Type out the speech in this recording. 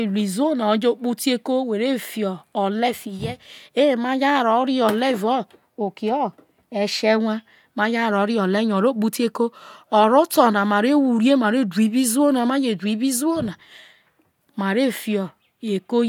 ru izo na ojo okpu teko who re fi o̱le̱ fihe o̱ye ma je hai ro̱ re o̱le̱ evae oke awha yo̱ o̱ ro̱ otnu te ko oto na ma re uwere ma ve fi eko hie